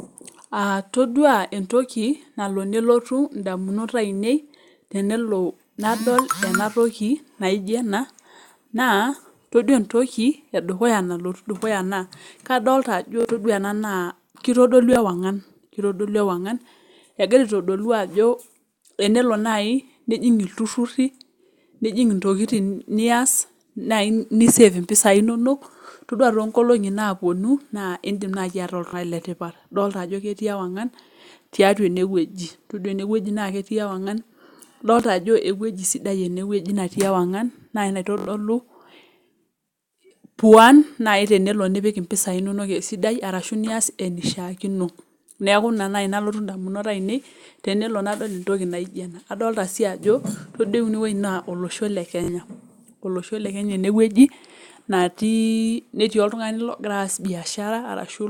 Todua entoki nalo nelotu indamunot ainei tenelo nadol enatoki naijo ena, naa, toduo entoki edukuya nalotu dukuya naa, kadolta ajo todua ena nas kitodolu ewang'an. Kitodolu ewang'an. Egira aitodolu ajo tenelo nai nijing' ilturrurri, nijing' intokiting nias ni save impisai inonok, todua tonkolong'i naponu, naa idim nai ataa oltung'ani letipat. Idolta ajo ketii ewang'an, tiatua enewueji. Todua enewueji na ketii ewang'an, idolta ajo ewueji sidai enewueji natii ewang'an, nai naitodolu puan nai tenelo nipik impisai inonok esidai, arashu nias enaishaakino. Neeku ina nai nalotu indamunot ainei, tenelo nadol entoki naija ena. Adolta si ajo, tadua enewoi naa olosho le Kenya. Olosho le Kenya enewueji, natii netii oltung'ani logira aas biashara, arashu